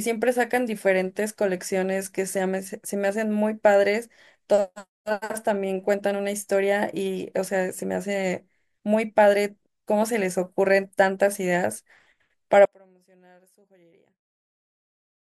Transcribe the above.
siempre sacan diferentes colecciones que se, ame- se me hacen muy padres, todas también cuentan una historia y, o sea, se me hace muy padre cómo se les ocurren tantas ideas para